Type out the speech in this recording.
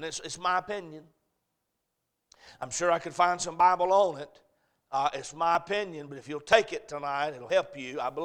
it's, it's my opinion. I'm sure I could find some Bible on it. Uh, it's my opinion, but if you'll take it tonight, it'll help you. I